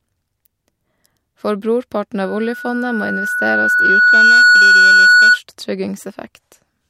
For brorparten av oljefondet må investerast i utlandet fordi det vil gje størst tryggingseffekt.